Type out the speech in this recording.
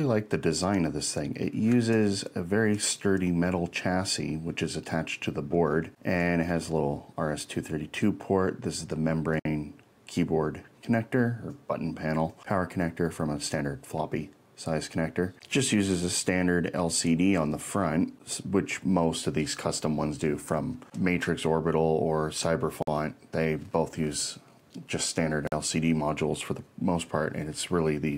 like the design of this thing. It uses a very sturdy metal chassis which is attached to the board and it has a little RS-232 port. This is the membrane keyboard connector or button panel power connector from a standard floppy size connector. just uses a standard LCD on the front, which most of these custom ones do from Matrix Orbital or Cyberfont. They both use just standard LCD modules for the most part, and it's really the